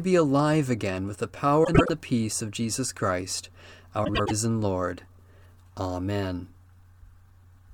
be alive again with the power and the peace of Jesus Christ, our risen Lord. Amen.